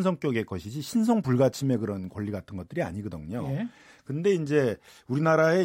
성격의 것이지 신성 불가침의 그런 권리 같은 것들이 아니거든요. 예. 근데 이제 우리나라의